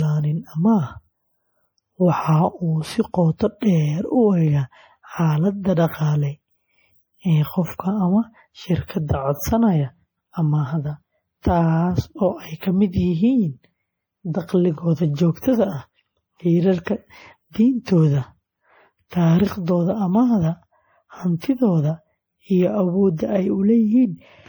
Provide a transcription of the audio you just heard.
oggolaanin amaah, waxa uu si qoto dheer u eega xaaladda dhaqaale ee qofka ama shirkadda codsanaysa amaahda, taas oo ay kamid yihiin dakhligooda joogtada ah, heerka deyntooda, taariikhdooda amaahda, hantidooda, iyo awoodda ay u leeyihiin